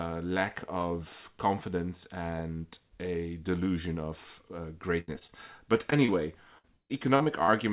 uh, lack of confidence and a delusion of uh, greatness. But anyway, this economic argument